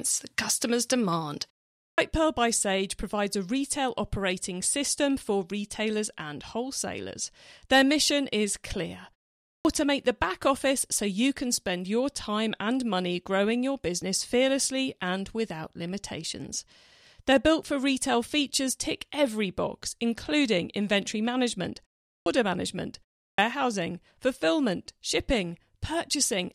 that customers demand. Brightpearl by Sage provides a retail operating system for retailers and wholesalers. Their mission is clear. Automate the back office so you can spend your time and money growing your business fearlessly and without limitations. Their built for retail features tick every box, including inventory management, order management, warehousing, fulfillment, shipping, purchasing,